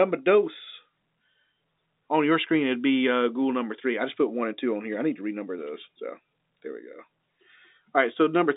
number dose on your screen, it'd be uh, ghoul number three. I just put one and two on here. I need to renumber those. So there we go. All right, so number